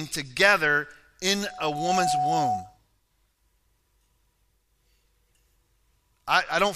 together in a woman's womb. I, I, don't,